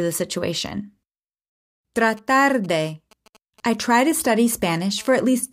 the situation. Tratar de. I try to study Spanish for at least